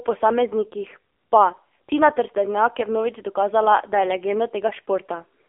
posameznikih pa: "Tina Trstenjak je vnovič dokazala, da je legenda tega športa.